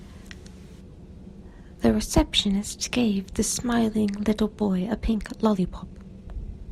The receptionist gave the smiling little boy a pink lollipop.